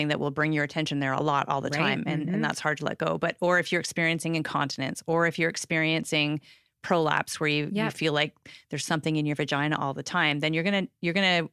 that will bring your attention there a lot all the right. time and, mm-hmm. and that's hard to let go but or if you're experiencing incontinence or if you're experiencing prolapse where you, yep. you feel like there's something in your vagina all the time then you're going to you're going to